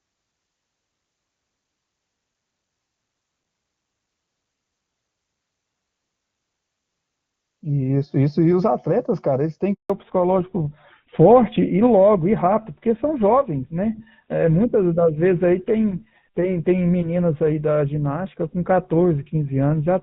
Isso, isso. E os atletas, cara, eles têm o psicológico forte e logo, e rápido, porque são jovens, né? É, muitas das vezes aí tem, tem, tem meninas aí da ginástica com catorze quinze anos, já